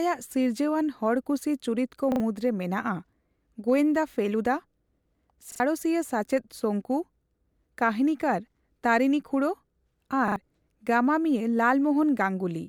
ᱟᱜ ᱥᱤᱨᱡᱟᱹᱣ ᱟᱱ ᱦᱚᱲᱠᱩᱥᱤ ᱪᱚᱨᱤᱛ ᱠᱚ ᱢᱩᱫᱽᱨᱮ ᱢᱮᱱᱟᱜᱼᱟ ᱜᱚᱸᱭᱫᱟ ᱯᱷᱮᱞᱩᱫᱟ, ᱥᱟᱬᱮᱥᱤᱭᱟᱹ ᱥᱟᱪᱮᱫ ᱥᱚᱝᱠᱩ, ᱠᱟᱹᱦᱱᱤᱠᱟᱨ ᱛᱟᱨᱤᱱᱤ ᱠᱷᱩᱲᱳ ᱟᱨ ᱜᱟᱢᱟᱢᱤᱭᱟᱹ ᱞᱟᱞᱢᱳᱦᱚᱱ ᱜᱟᱝᱜᱩᱞᱤ ᱾